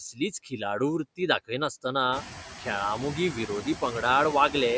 कसलीच खिलाडू वृत्ती दाखयनासतना खेळां मोगी विरोधी पंगडाआड वागले,